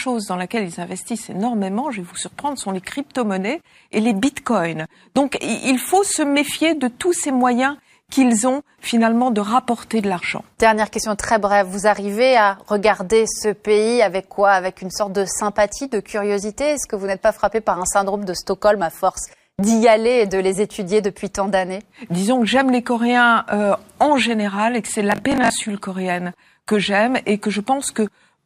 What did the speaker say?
chose dans laquelle ils investissent énormément, je vais vous surprendre, sont les crypto-monnaies et les bitcoins. Donc il faut se méfier de tous ces moyens qu'ils ont finalement de rapporter de l'argent. Dernière question très brève. Vous arrivez à regarder ce pays avec quoi Avec une sorte de sympathie, de curiosité Est-ce que vous n'êtes pas frappé par un syndrome de Stockholm à force d'y aller et de les étudier depuis tant d'années Disons que j'aime les Coréens euh, en général et que c'est la péninsule coréenne que j'aime et que je pense que